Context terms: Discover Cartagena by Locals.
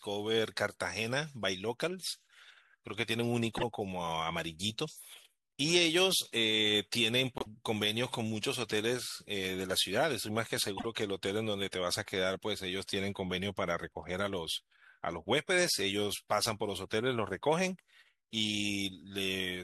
Discover Cartagena by Locals. Creo que tienen un icono como amarillito. Y ellos eh, tienen pues convenios con muchos hoteles eh, de la ciudad. Estoy más que seguro que el hotel en donde te vas a quedar, pues ellos tienen convenio para recoger a los, a los huéspedes. Ellos pasan por los hoteles, los recogen y les